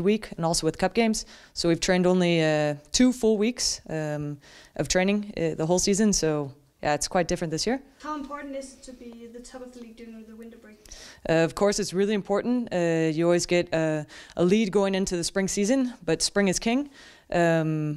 midweek, and also with cup games. So we've trained only uh, two full weeks um, of training the whole season. So yeah, uh, it's quite different this year. How important is it to be the top of the league during the winter break? Uh, of course, it's really important. Uh, you always get a, uh, a lead going into the spring season, but spring is king. Um,